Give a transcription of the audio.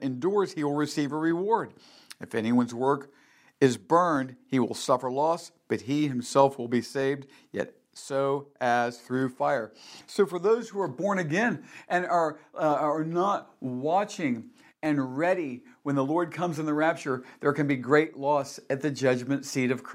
endures, he will receive a reward. If anyone's work is burned, he will suffer loss, but he himself will be saved, yet so as through fire. So, for those who are born again and are, uh, are not watching and ready when the Lord comes in the rapture, there can be great loss at the judgment seat of